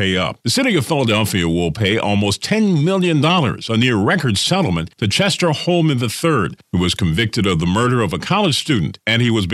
pay up. The city of Philadelphia will pay almost $10 million, a near record settlement, to Chester Hollman III, who was convicted of the murder of a college student, and he was